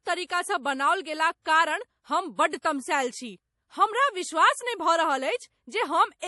तरीकासँ बनाओल गेलाक कारण हम बड्ड तमसाएल छी। हमरा विश्वास नहि भऽ रहल अछि जे हम